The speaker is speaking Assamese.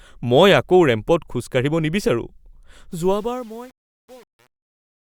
মই আকৌ ৰেম্পত খোজ কাঢ়িব নিবিচাৰোঁ। যোৱাবাৰ মই বৰ বেয়াকৈ পৰিছিলোঁ।